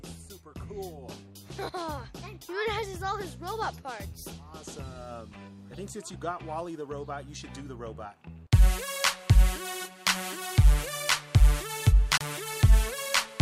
he's super cool. he utilizes all his robot parts. Awesome. I think since you got WALL-E the robot, you should do the robot.